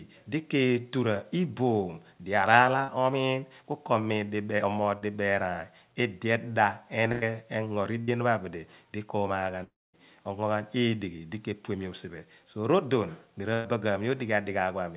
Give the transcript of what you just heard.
di keetura iboom di a raalah omiin kukoomoogh dibeeraan idie da enighe engo redien pho a bidi bidi umaghan ungoghan lidighi di kepuemion siphe rodon mi raabaaghaam ni odighi adighagg pho ami